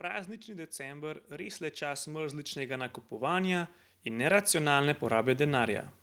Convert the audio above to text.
praznični december res le čas mrzličnega nakupovanja in neracionalne porabe denarja?